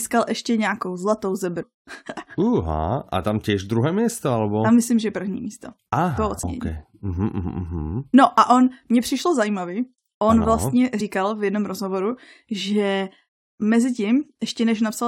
získal ještě nějakou zlatou zebru. Uha, a tam těž druhé místo, alebo? Tam myslím, že první místo. Aha, to ocenění. Okay. Uhum, uhum. Mhm. No a on, mně přišlo zajímavý, on ano. vlastně říkal v jednom rozhovoru, že mezi tím, ještě než napsal